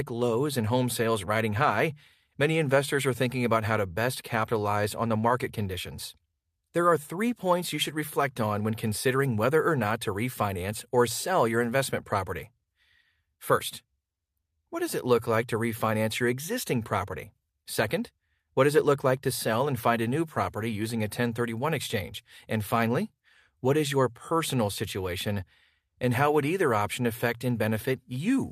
lows and home sales riding high, many investors are thinking about how to best capitalize on the market conditions. There are three points you should reflect on when considering whether or not to refinance or sell your investment property. First, what does it look like to refinance your existing property? Second, what does it look like to sell and find a new property using a 1031 exchange? And finally, what is your personal situation and how would either option affect and benefit you?